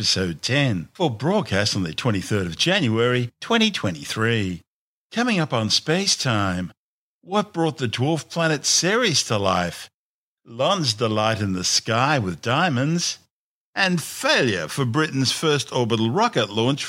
Episode 10, for broadcast on the 23rd of January, 2023. Coming up on Space Time, what brought the dwarf planet Ceres to life? Lonsdaleite in the sky with diamonds, and failure for Britain's first orbital rocket launch